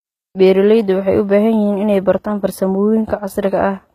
Beeralayda waxay u baahan yihiin inay bartaan farsamooyinka casriga ah.